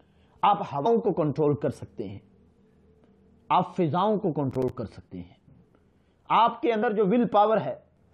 आप हवाओं को कंट्रोल कर सकते हैं आप फिज़ाओं को कंट्रोल कर सकते हैं आपके अंदर जो विल पावर है